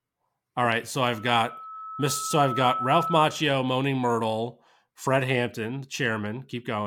All right. So I've got Miss. So I've got Ralph Macchio, Moaning Myrtle, Fred Hampton, chairman. Keep going.